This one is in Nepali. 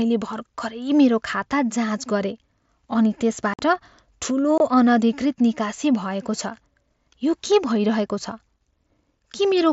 मैले भर्खरै मेरो खाता जाँच गरेँ अनि त्यसबाट ठुलो, अनधिकृत निकासी भएको छ। यो के भइरहेको छ? के मेरो